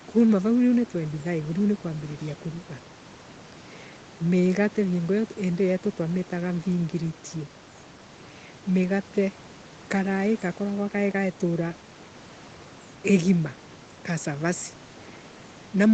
kuma vau riu ni twendi faivu riu ni kwambiriria kuvuga. Migate vingo iyo iindu yetu twamitaga mbingiritio. Migate. Karai gakoragwa gegaitura rigima ka cavaci. Na